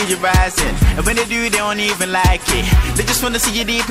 you rising And when they do, they don't even like it They just wanna see you deep in